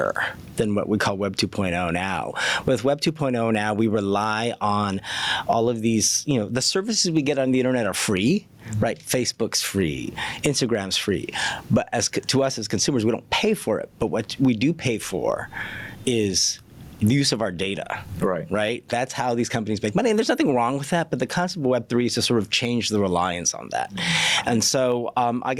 than what we call Web 2.0 now. With Web 2.0 now, we rely on all of these, you know, the services we get on the internet are free, right? Facebook's free, Instagram's free. But as to us as consumers, we don't pay for it. But what we do pay for is the use of our data Right. Right? That's how these companies make money. And there's nothing wrong with that, but the concept of Web3 is to sort of change the reliance on that. And so um, I